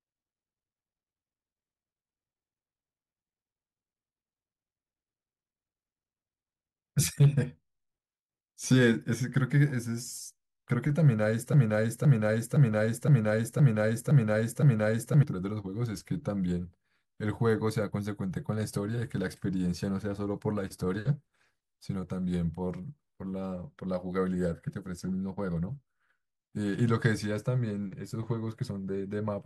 sí, sí, es- es- creo que ese es, creo que también ahí está, directores de los juegos, es que también el juego sea consecuente con la historia y que la experiencia no sea solo por la historia, sino también por, por la, por la jugabilidad que te ofrece el mismo juego, ¿no? Eh, y lo que decías también, esos juegos que son de, de mapa